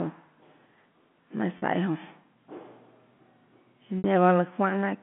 tsouãnainhå saiê jonãiã enã bahâ lù juánhã